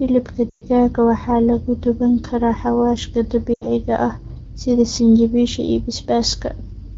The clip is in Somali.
Hilibka digaaga waxaa lagu duban karaa xawaashka dabiiciga ah sida sinjibiisha iyo basbaaska.